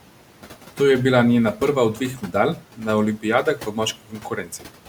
To je bila njena prva od dveh medalj na olimpijadah v moški konkurenci.